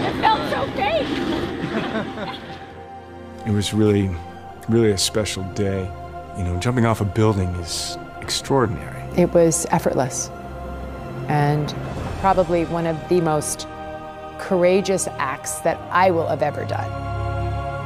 it was really, really a special day. You know, jumping off a building is extraordinary. It was effortless and probably one of the most courageous acts that I will have ever done.